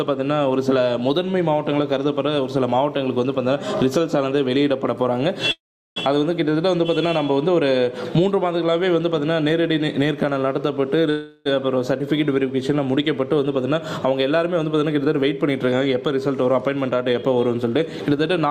பார்த்திங்கன்னா ஒரு சில முதன்மை மாவட்டங்களை கருதப்படுற ஒரு சில மாவட்டங்களுக்கு வந்து பார்த்திங்கன்னா ரிசல்ட்ஸ் ஆனது வெளியிடப்பட போகிறாங்க அது வந்து கிட்டத்தட்ட வந்து பார்த்திங்கன்னா நம்ம வந்து ஒரு மூன்று மாதங்களாகவே வந்து பார்த்திங்கன்னா நேரடி நேர்காணல் நடத்தப்பட்டு அப்புறம் சர்டிஃபிகேட் வெரிஃபிகேஷன்லாம் முடிக்கப்பட்டு வந்து பார்த்தீங்கன்னா அவங்க எல்லாருமே வந்து பார்த்தீங்கன்னா கிட்டத்தட்ட வெயிட் பண்ணிகிட்டு இருக்காங்க எப்போ ரிசல்ட் வரும் அப்பாயின்மெண்ட் ஆர்டர் எப்போ வரும்னு சொல்லிட்டு கிட்டத்தட்ட